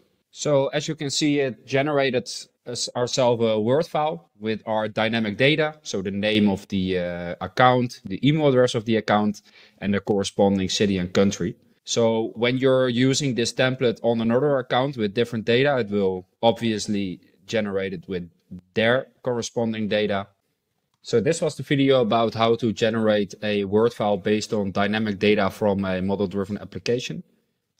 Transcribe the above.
So as you can see, it generated ourselves a uh, Word file with our dynamic data. So the name of the uh, account, the email address of the account, and the corresponding city and country. So when you're using this template on another account with different data, it will obviously generate it with their corresponding data. So this was the video about how to generate a Word file based on dynamic data from a model-driven application.